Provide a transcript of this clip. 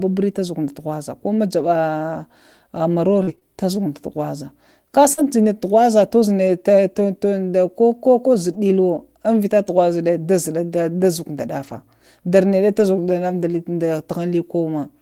ɓuɓure ta zuku da thwaza, ko majaɓə morore tazuko da tuhaza, kasar ko ɗəlewo vita thwaza da zuɗa ɗafaya daraɗaɗə tahanz ləkowo